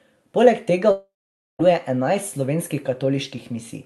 Poleg tega deluje enajst slovenskih katoliških misij.